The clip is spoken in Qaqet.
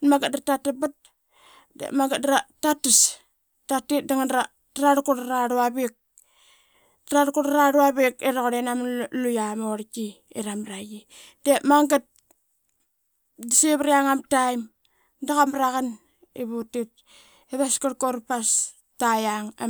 Dep magat dratatam bat de magat dratas. Tatit dra ralkut ara rluavik. tral kurara rluavik i raqurle naman luqa ma orltki i ramaraqi. De magat da saqi vat i yang ama taim da qa. mraqan ivutit ivas karlka ura pas ta yang